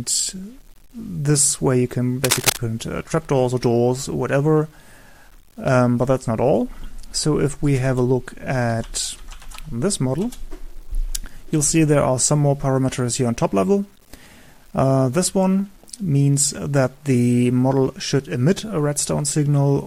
this way you can basically print uh, trapdoors or doors or whatever, um, but that's not all. So if we have a look at this model, you'll see there are some more parameters here on top level. Uh, this one means that the model should emit a redstone signal